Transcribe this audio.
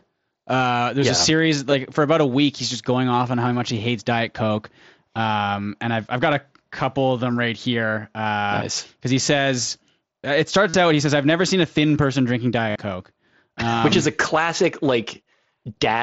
uh, there's yeah. a series like for about a week. He's just going off on how much he hates Diet Coke. Um, and I've I've got a couple of them right here. Uh, nice. Because he says uh, it starts out. He says I've never seen a thin person drinking Diet Coke, um, which is a classic like dad